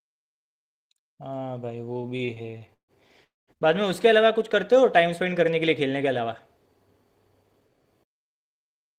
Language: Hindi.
हाँ भाई वो भी है बाद में उसके अलावा कुछ करते हो टाइम स्पेंड करने के लिए खेलने के अलावा